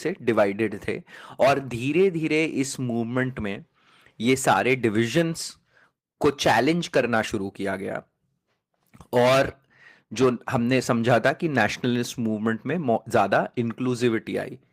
से डिवाइडेड थे और धीरे धीरे इस मूवमेंट में ये सारे डिविजन्स को चैलेंज करना शुरू किया गया और जो हमने समझा था कि नेशनलिस्ट मूवमेंट में ज़्यादा इंक्लूसिविटी आई